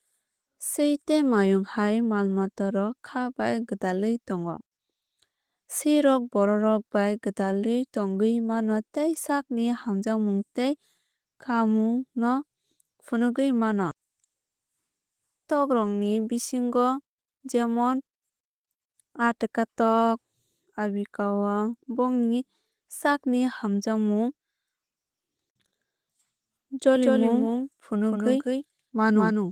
Sui tei mayung hai mal mata rok kha bai gwdalwui tongo. Sui rok borok rok bai kha gwdalwui tongwui mano tei sakni hamjakmung tei kha khamung no funugwui mano. Tok rok ni bisingo jemon atka tok abi kaowa bongni sak ni hamjakmung jolimung funugwui mano.